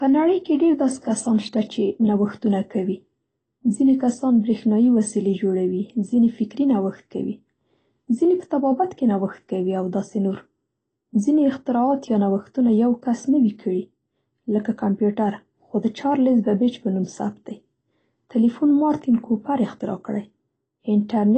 په نړۍ کې ډېر داسې کسان شته چې نوښتونه کوي. ځینې کسان برېښنايي وسیلې جوړوي، ځینې فکري نوښت کوي، ځینې په طبابت کې نوښت کوي او داسې نور. ځینې اختراعات یا نوښتونه یوه کس نه وي کړي لکه کمپيوټر خو د چارلز بېبېج په نوم ثبت دی. تلیفون مارتین کوپر اختراع کړی. انټرنټ